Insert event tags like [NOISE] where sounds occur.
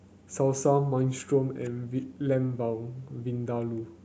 Salsa Minestrone and Vin Lamb [UNINTELLIGIBLE] Vindaloo